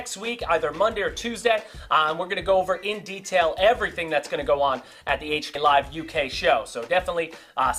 week, either Monday or Tuesday. Uh, and we're going to go over in detail everything that's going to go on at the HK Live UK show. So definitely uh,